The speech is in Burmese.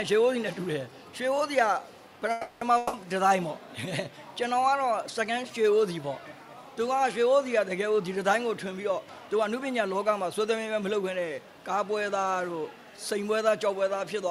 ်ရွှေဝိုးစီနဲ့တူတယ်ရွှေဝိုးစီကပထမဒီဇိုင်းပေါ့ကျွန်တော်ကတော့ second ရွှေဝိုးစီပေါ့သူကရွှေဝိုးစီကတကယ်ကိုဒီဒီဇိုင်းကိုထွင်ပြီးတော့သူကနုပညာလောကမှာဆွေးသွေးမြဲမလုပ်ခွင့်တဲ့ကားပွဲသားတို့စိန်ပွဲသားကြောက်ပွဲသားဖြစ်သွာ